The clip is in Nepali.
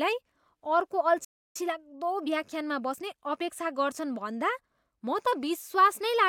अर्को अल्छिलाग्दो व्याख्यानमा बस्ने अपेक्षा गर्छन् भन्दा म त विश्वास नै